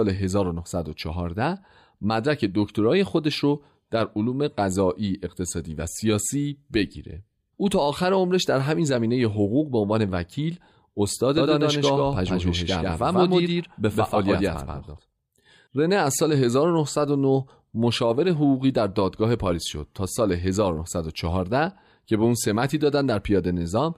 1914 مدرک دکترای خودش رو در علوم قضایی، اقتصادی و سیاسی بگیره. او تا آخر عمرش در همین زمینه حقوق به عنوان وکیل، استاد دانشگاه، پژوهشگر و مدیر به فعالیت پرداخت. رنه از سال 1909 مشاور حقوقی در دادگاه پاریس شد تا سال 1914 که به اون سمتی دادن در پیاده نظام